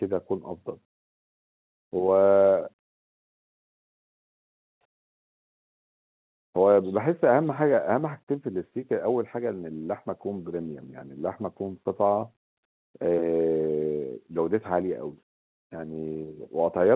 هيكون افضل هو هو بحس اهم حاجه اهم حاجتين في الاستيك اول حاجه ان اللحمه تكون بريميوم يعني اللحمه تكون قطعه آه، جودتها عالية قوي يعني وقطعيات